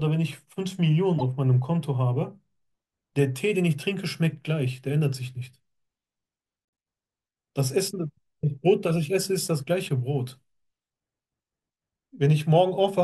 wenn ich 5 Millionen auf meinem Konto habe, der Tee, den ich trinke, schmeckt gleich, der ändert sich nicht. Das Essen, das Brot, das ich esse, ist das gleiche Brot. Wenn ich morgen aufwache,